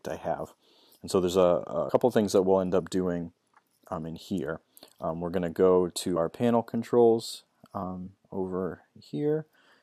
I have. And so there's a, a couple things that we'll end up doing um, in here. we're going to go to our panel controls over here